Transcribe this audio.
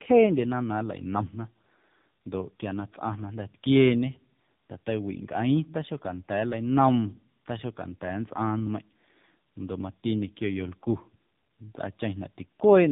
cjeendyena na nleinomna ndoꞌ quia na tsꞌaⁿ na jnda̱ tquieñe jnda̱ tawiꞌ ncꞌeeⁿ taxocanda̱a̱ nleinoom, taxocanda̱a̱ ntsꞌaaⁿ nmeiⁿꞌ ndoꞌ mati ñequio yolcu nntsꞌaacheⁿnaꞌ ticueeꞌ